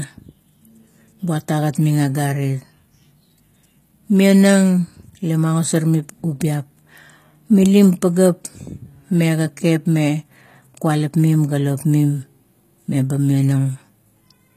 buat agat ming agarit, mionang la magosar ming ubiap. Milim pageap me kekep, me kualap mim ga lop mim maionang